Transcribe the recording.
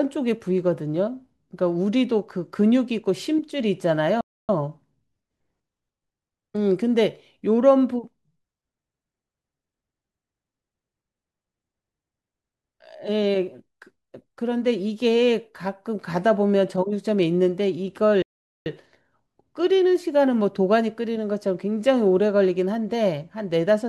쪽의 부위거든요. 그러니까 우리도 그 근육이 있고 심줄이 있잖아요. 음, 근데 요런 부, 에, 그런데 이게 가끔 가다 보면 정육점에 있는데 이걸 끓이는 시간은 뭐 도가니 끓이는 것처럼 굉장히 오래 걸리긴 한데 한 네다섯